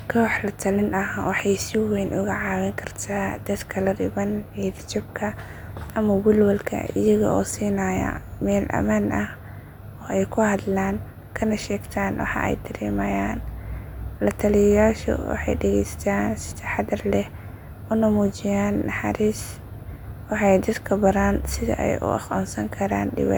koox latalin ax wexey si weyn oga cawin karta dadka ladiban niyad jabka ama walwalka iyagoo siinaya mel amaan ax oo ey kuxadlaan kana shegtaan waxa ey daremayaan. lataliyayaasha wexey dageystaan si taxadar leh una muujiyaan naxaris, wexey dadka baraan sidha ey uaqonsan karaan